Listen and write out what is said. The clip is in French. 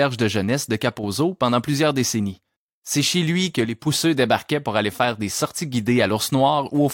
de jeunesse de Capozo pendant plusieurs décennies. C'est chez lui que les pousseux débarquaient pour aller faire des sorties guidées à l'ours noir ou au